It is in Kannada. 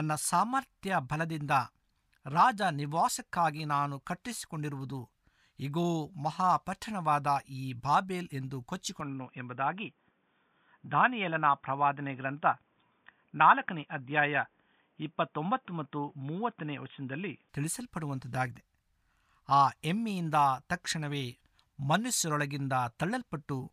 ನನ್ನ ಸಾಮರ್ಥ್ಯ ಬಲದಿಂದ ರಾಜ ನಿವಾಸಕ್ಕಾಗಿ ನಾನು ಕಟ್ಟಿಸಿಕೊಂಡಿರುವುದು ಇಗೋ ಮಹಾಪಟ್ಟಣವಾದ ಈ ಬಾಬೆಲ್ ಎಂದು ಕೊಚ್ಚಿಕೊಂಡನು ಎಂಬುದಾಗಿ ದಾನಿಯಲನ ಪ್ರವಾದನೆ ಗ್ರಂಥ ನಾಲ್ಕನೇ ಅಧ್ಯಾಯ ಇಪ್ಪತ್ತೊಂಬತ್ತು ಮತ್ತು ಮೂವತ್ತನೇ ವಚನದಲ್ಲಿ ತಿಳಿಸಲ್ಪಡುವಂಥದ್ದಾಗಿದೆ ಆ ಎಮ್ಮೆಯಿಂದ ತಕ್ಷಣವೇ ಮನುಷ್ಯರೊಳಗಿಂದ ತಳ್ಳಲ್ಪಟ್ಟು